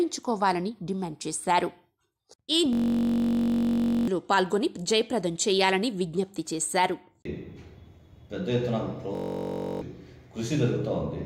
విరమించుకోవాలని demand చేశారు ఈ ప్రజలు పాల్గొని జయప్రదం చేయాలని విజ్ఞప్తి చేశారు పెద్ద ఎత్తున ప్రభుత్వం కృషి జరుగుతూ ఉంది